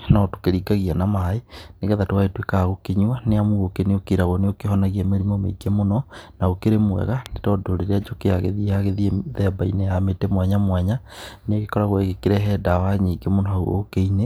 no tũkĩringagia na maaĩ nĩ getha tũgagĩtuika agũkĩnyua nĩ amũ ũkĩ nĩ ũkĩragwo nĩ ũkĩhonagia mĩrimũ mĩingĩ mũno na ũkĩrĩ mwega tondũ rĩrĩa njũkĩ yagĩthiĩ rĩambainĩ ya mĩtĩ mwanya mwanya, nĩ ĩgĩkoragwo ĩgĩkĩrehe ndawa nyngĩ mũno ũkĩ-inĩ